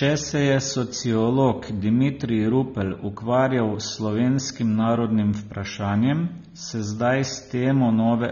Če se je sociolog Dimitrij Rupel ukvarjal z slovenskim narodnim vprašanjem, se zdaj s temo Nove